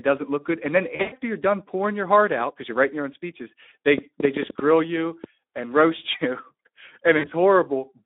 doesn't look good. And then after you're done pouring your heart out because you're writing your own speeches, they they just grill you and roast you, and horrible.